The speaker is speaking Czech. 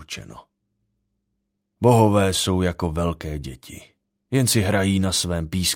předurčeno. Bohové jsou jako velké děti. Jen si hrají na svém